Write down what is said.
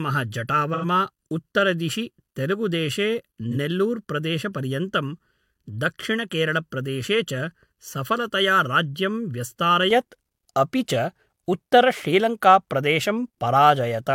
जटावर्मा, उत्तरदिशि तेलुगुदेशे नेल्लूर्प्रदेशपर्यन्तं, दक्षिणकेरळप्रदेशे च सफलतया राज्यं व्यस्तारयत् अपि च उत्तरश्रीलङ्काप्रदेशं पराजयत।